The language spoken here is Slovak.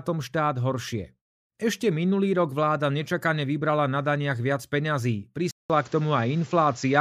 tom štát horšie? Ešte minulý rok vláda nečakane vybrala na daniach viac peňazí. Prispela k tomu aj inflácia,